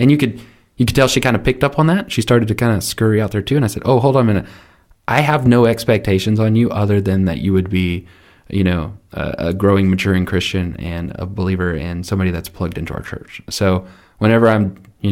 And you could you could tell she kind of picked up on that. She started to kind of scurry out there too. And I said, Oh, hold on a minute. I have no expectations on you other than that you would be, you know, a, a growing, maturing Christian and a believer and somebody that's plugged into our church. So whenever I'm, you